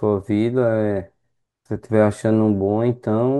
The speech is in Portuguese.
sua vida é Se você estiver achando um bom, então,